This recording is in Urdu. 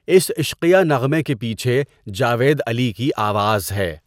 اس عشقیہ نغمے کے پیچھے جاوید علی کی آواز ہے۔